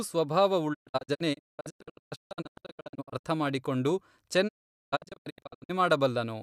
ಸ್ವಭಾವವುಳ್ಳ ರಾಜನೇ ಪ್ರಜೆಗಳ ಕಷ್ಟ ನಷ್ಟಗಳನ್ನು ಅರ್ಥಮಾಡಿಕೊಂಡು ಚನ್ನಾಗಿ ರಾಜ್ಯ ಪರಿಪಾಲನೆ ಮಾಡಬಲ್ಲನು